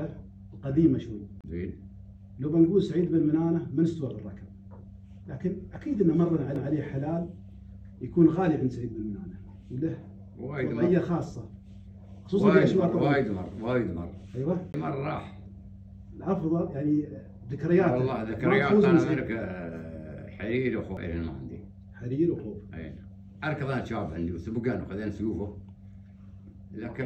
القديمه شوي زين لو بنقول سعيد بن منانه من استوى بالركب لكن اكيد انه مرنا عليه حلال يكون غالي عند سعيد بن منانه وله وايد وضعيه خاصه خصوصا وايد مر وايد مر وايد مر ايوه مر راح الافضل يعني ذكريات والله ذكريات انا ملك آه، حرير وخوف غير إيه، ما عندي حرير وخوف اي اركض انا شاب عندي وسبقان وخذين سيوفه لكن